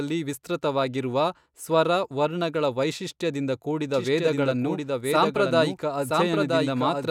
ವಿಸ್ತೃತವಾಗಿರುವ, ಸ್ವರ, ವರ್ಣಗಳ ವೈಶಿಷ್ಟ್ಯದಿಂದ ಕೂಡಿದ ವೇದಗಳನ್ನು ಸಾಂಪ್ರದಾಯಿಕ ಅಧ್ಯಯನದಿಂದ ಮಾತ್ರ